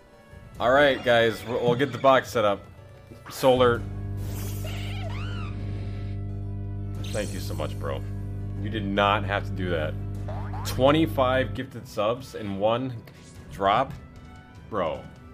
Alright, guys, we'll get the box set up. Solar. Thank you so much, bro. You did not have to do that. 25 gifted subs in one drop? Bro,